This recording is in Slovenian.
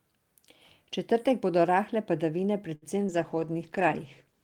V četrtek bodo rahle padavine predvsem v zahodnih krajih.